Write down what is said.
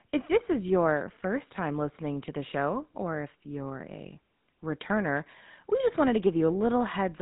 If this is your first time listening to the show, or if you're a returner, we just wanted to give you a little heads